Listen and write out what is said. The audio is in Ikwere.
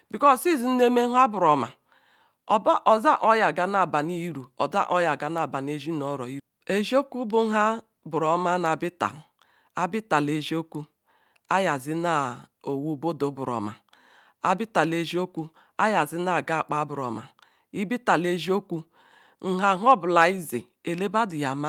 because things neh meh baboro-omo oza onasga ubah iru uza onah agah abali ezi-no-oro eziokwu buha boro-oma na abita ayi bita le eziokwu ayi yah azi na mu budu boro-oma ayi bita ayi ga zi ayakpa agwaboro-oma ibitali eziokwa nu ibu okah ojor nheni